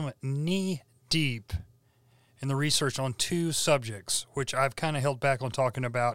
knee deep in the research on two subjects, which I've kind of held back on talking about.